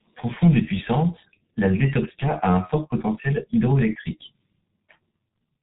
Profonde et puissante, la Zletovska a un fort potentiel hydroélectrique.